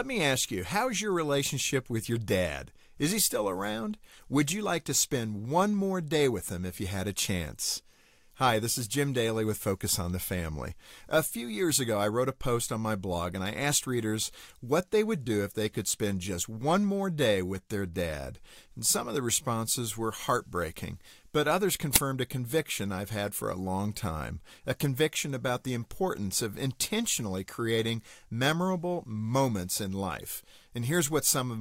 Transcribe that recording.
me ask you, how's your relationship with your dad? Is he still around? Would you like to spend one more day with him if you had a chance? Hi, this is Jim Daly with Focus on the Family. A few years ago, I wrote a post on my blog and I asked readers what they would do if they could spend just one more day with their dad. And some of the responses were heartbreaking, but others confirmed a conviction I've had for a long time a conviction about the importance of intentionally creating memorable moments in life. And here's what some of